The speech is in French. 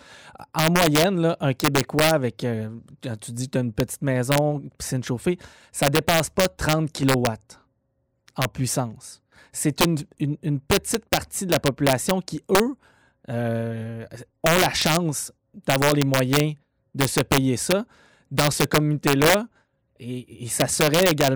En moyenne, un Québécois avec, euh, quand tu dis tu as une petite maison, piscine chauffée, ça dépasse pas 30 kilowatts en puissance. C'est une, petite partie de la population qui, eux, euh, ont la chance d'avoir les moyens de se payer ça dans ce comité-là, et, ça serait également